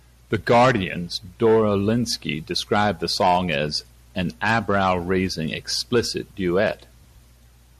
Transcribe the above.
"The Guardian"s Dorian Lynskey described the song as "an eyebrow-raisingly explicit duet.